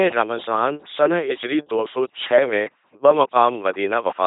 رمضان سنہ ہجری دو سو چھ میں بمقام مدینہ وفات